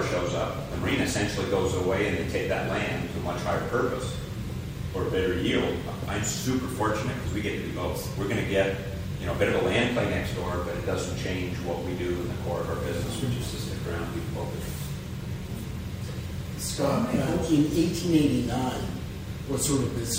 shows up. The marina essentially goes away, and they take that land to a much higher purpose or better yield. I'm super fortunate because we get to do both. We're going to get you know, a bit of a land play next door, but it doesn't change what we do in the core of our business, which is to stick around and do buildings. Scott, in 1889, what sort of